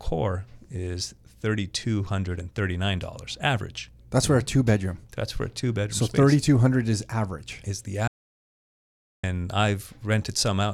core is thirty two hundred and thirty nine dollars average. That's for a two bedroom. That's for a two bedroom. So thirty two hundred is average. Is the and I've rented some out